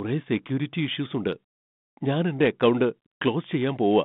കുറേ സെക്യൂരിറ്റി ഇഷ്യൂസുണ്ട്. ഞാൻ എന്റെ അക്കൗണ്ട് ക്ലോസ് ചെയ്യാൻ പോവാ .